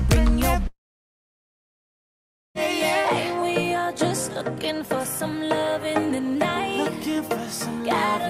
bring your yeah, yeah. And we are just looking for some love in the night. Looking for some Got